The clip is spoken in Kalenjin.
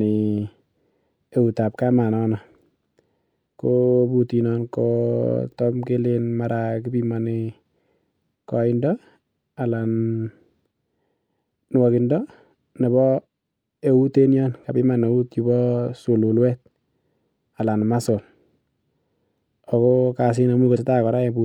eutab kamanono ko putit non ko tam kelenen mara kibimoni koindo alan nwokindo nebo eut en yon, kabiman eut yubo sululwet anan muscle ako kasit niemuch kotesetai kora